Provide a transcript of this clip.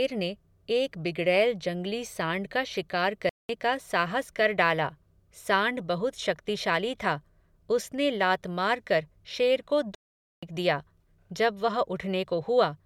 ने, एक बिगड़ैल जंगली सांड का शिकार करने का साहस कर डाला. सांड बहुत शक्तिशाली था. उसने लात मारकर शेर को दूर फेंक दिया, जब वह उठने को हुआ,